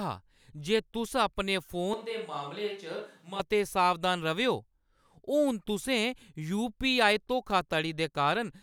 हा जे तुस अपने फोन दे मामले च मते सावधान र'वेओ। हून तुसें यू.पी.आई. धोखाधड़ी दे कारण